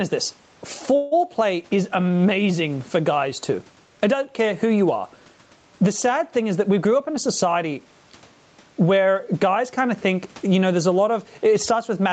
is this foreplay is amazing for guys too. I don't care who you are. The sad thing is that we grew up in a society where guys kind of think, you know, there's a lot of, it starts with